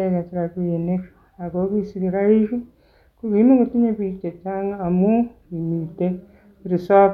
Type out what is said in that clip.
icheget rabinik. Ago ki sigiroik ko kimokotinye biik chechang amun kimiten resob